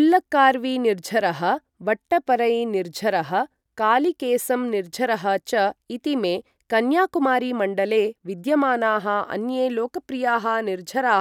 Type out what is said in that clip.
उल्लकार्विनिर्झरः, वट्टपरैनिर्झरः, कालिकेसम् निर्झरः च इतीमे कन्याकुमारीमण्डले विद्यमानाः अन्ये लोकप्रियाः निर्झराः